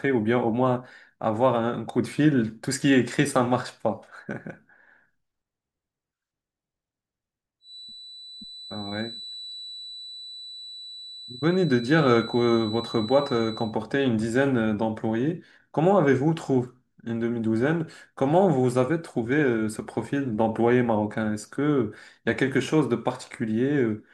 ou bien au moins avoir un, un coup de fil. Tout ce qui est écrit, ça ne marche pas. Ah ouais. Vous venez de dire euh, que votre boîte euh, comportait une dizaine euh, d'employés. Comment avez-vous trouvé une demi-douzaine? Comment vous avez trouvé euh, ce profil d'employé marocain? Est-ce que il y a quelque chose de particulier euh,